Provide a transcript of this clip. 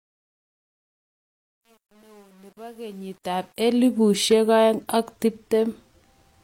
Kotokyigei lewenet ne o nebo kenyitab 2020?